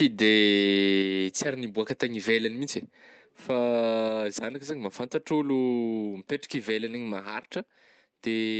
de tsary nibôaka tagny ivelagny mintsy fa zah ndraiky zany mahafantatr'ôlo mipetraky ivelagniny maharitra de